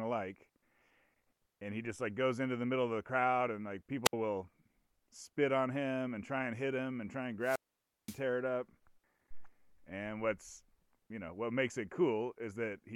to like. And he just like goes into the middle of the crowd and like people will spit on him and try and hit him and try and tear it up. And what's, you know, what makes it cool is that he